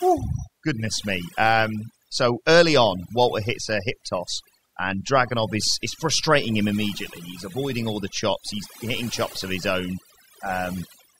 oh goodness me. Um, so early on, Walter hits a hip toss and Dragunov is, is frustrating him immediately. He's avoiding all the chops, he's hitting chops of his own. Um,